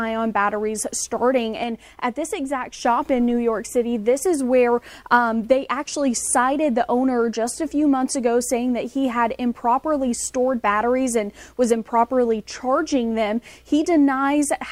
ion batteries starting. And at this exact shop in New York City, this is where um, they actually cited the owner just a few months ago saying that he had improperly stored batteries and was improperly charging them. He denies